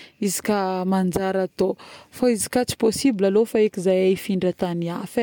izy ka manjary atao, izy ka tsy possible alô, fa eky zahay ifindra antagny afa